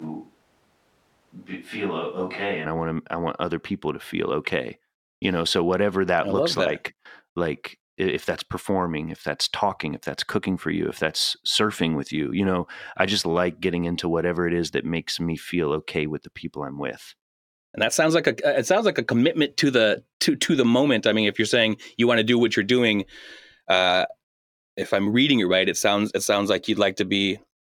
b- feel okay, and I want to I want other people to feel okay. You know, so whatever that I looks that. like, like if that's performing, if that's talking, if that's cooking for you, if that's surfing with you. You know, I just like getting into whatever it is that makes me feel okay with the people I'm with. And that sounds like a it sounds like a commitment to the to to the moment. I mean, if you're saying you want to do what you're doing, uh, if I'm reading it right, it sounds it sounds like you'd like to be